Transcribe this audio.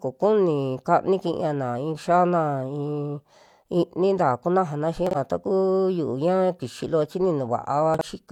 kokuni kani xi'iyana, i'i xiana i'i ininta kunajana xi'ia takuu yu'u ña kixi loo chininu va'ava xikai,